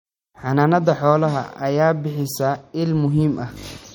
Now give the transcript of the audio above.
Xannaanada xoolaha ayaa bixisa il muhiim ah.